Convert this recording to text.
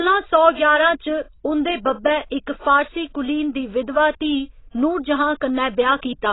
सौ ञारां च, उं'दे बब्बै इक फारसी कुलीन दी बिधवा धीऽ नूरजहां कन्नै ब्याह्‌‌ कीता।